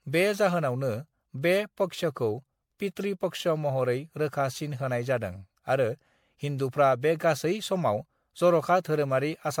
बे जाहोनावनो बे पक्षखौ पितृ पक्ष महरै रोखा सिन होनाय जादों आरो हिन्दुफ्रा बे गासै समाव जर'खा धोरोमारि